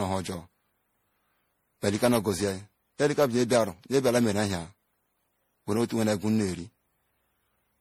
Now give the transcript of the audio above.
bohanjar ma eli ka nu go zia nu eli ibiaru bo eli ye biala meren enhen bu han wenal gurun nu iri